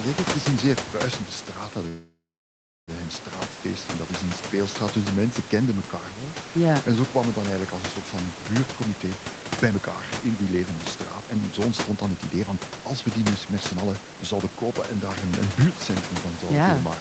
zeggen, het is een zeer bruisende straat. Er zijn straatfeesten, dat is een speelstraat, dus de mensen kenden elkaar wel. En zo kwam het dan eigenlijk als een soort van buurtcomité bij elkaar in die levende straat. En zo ontstond dan het idee van, als we die nu met z'n allen zouden kopen en daar een, een buurtcentrum van zouden kunnen maken.